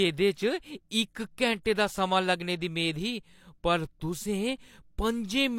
एह्दे च इक घैंटे दा समां लग्गने दी मेद ही पर तुसें पं'जें